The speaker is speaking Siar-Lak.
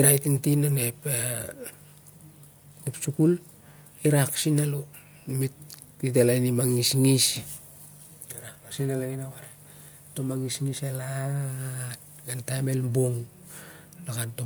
kiri tintin onep a sukul irak seu alo mit mit lainim mangisgis el an mingai taim el bong lakou to